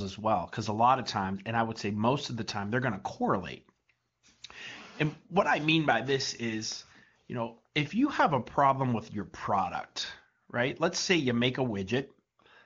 as well. Because a lot of times, and I would say most of the time, they're going to correlate. And what I mean by this is, you know, if you have a problem with your product, right? Let's say you make a widget